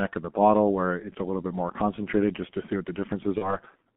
neck of the bottle where it's a little bit more concentrated, just to see what the differences